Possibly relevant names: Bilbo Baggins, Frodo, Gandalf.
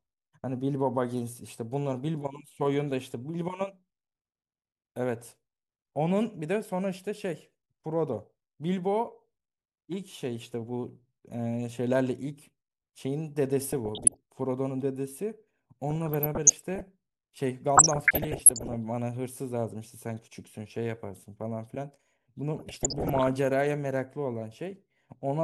Hani Bilbo Baggins işte bunlar Bilbo'nun soyunda işte Bilbo'nun evet. Onun bir de sonra işte şey Frodo. Bilbo İlk şey işte bu e, şeylerle ilk şeyin dedesi bu. Bir- Frodo'nun dedesi. Onunla beraber işte şey Gandalf geliyor işte buna bana hırsız lazım işte sen küçüksün şey yaparsın falan filan. Bunu işte bir maceraya meraklı olan şey. Onu